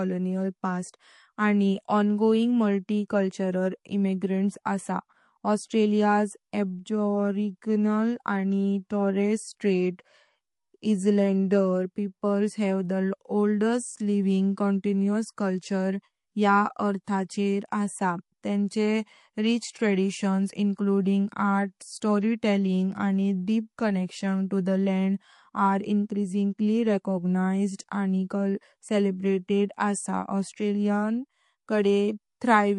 Colonial past, आणि ongoing multicultural immigration असा। ऑस्ट्रेलियाच्या अॅबॉरिजिनल आणि टॉरेस स्ट्रेट आयलँडर लोकांकडे याचा अर्ता चर जगातली सगळ्यात जुनी जीवनत व संस्कृति आहे। तेंच्या संपन्न परंपरा, ज्यामध्ये कला, गोष्टी सांगणं, आणि जमिनीसोबतची खोल नातं ह्यांचा समावेश आहे, ह्यांना वाढता ओळख आणि साजरा केला जातो असा। ऑस्ट्रेलियाकडे प्रगतीशील